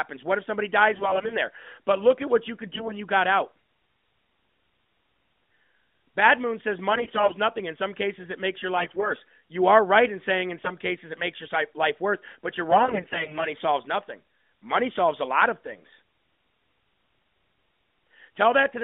happens? What if somebody dies while I'm in there? But look at what you could do when you got out. Bad Moon says money solves nothing. In some cases, it makes your life worse. You are right in saying in some cases it makes your life worse, but you're wrong in saying money solves nothing. Money solves a lot of things. Tell that to the